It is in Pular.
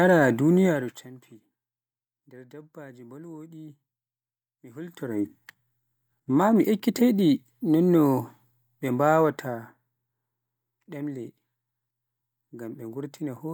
yaara duniyaaru campi nder dabbaaji mbolwooɗi, mi hultorai, amma ekkitaɗi demle ko me wawaa, ngam ɓe ngurtina